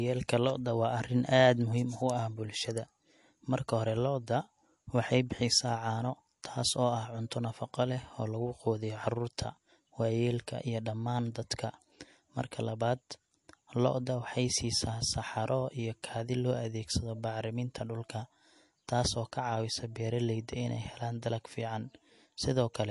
Daryeelka lo’da waa arrin aad muhiim u ah bulshada. Marka hore, lo’da waxay bixisaa caano, taas oo ah cunto nafaqo leh oo lagu quudiyo carruurta, waayeelka, iyo dhammaan dadka. Marka labaad, lo’da waxay siisaa saxaro iyo kaadi loo adeegsado bacriminta dhulka, taasoo ka caawisa beeraleyda inay helaan dalag fiican. Sidoo kale,